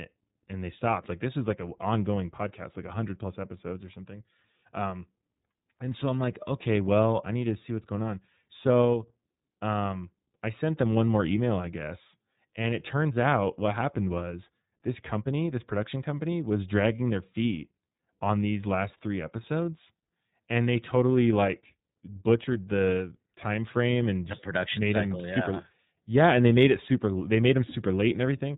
and they stopped. Like this was like an ongoing podcast, like hundred plus episodes or something. Um, and so I'm like, okay, well, I need to see what's going on. So um, I sent them one more email, I guess. And it turns out what happened was this company, this production company, was dragging their feet on these last three episodes. And they totally like butchered the time frame and just the production made cycle, super, yeah. Yeah, and they made it super. They made him super late and everything.